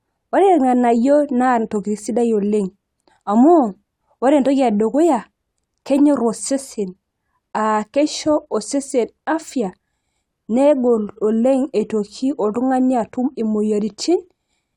ore itrnganayi naa entoki sidai oleng. amu, ore entoki edukuya naa kenyor osesen aa keisho osesen afia aa negol, oleng eitoki oltungani aum imoyiaritin,